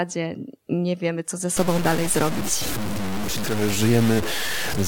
zasadzie nie wiemy, co ze sobą dalej zrobić. Mhm, czyli trochę żyjemy z